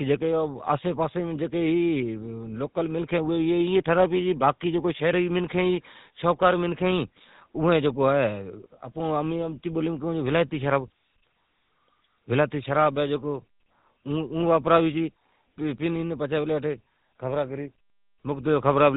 جکی آسی پاسیم ھی لوکل منکھین اوین ٹھرا پی چھی۔ ائین شھرا جین منکھین، شاھوکرر منکھین ھی، اون امین آپکی بولیم کیئون چھون ولائتی شراب ہے جکو اون واپراوی چھی۔ پینی کو کیڑیا مختلف خبرا